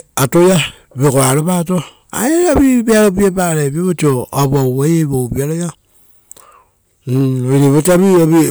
vova atoaia ari era vi ruvarupare. Viapau oisio oavuavuvaiei oa riro gorupai evo upiaroia. Ora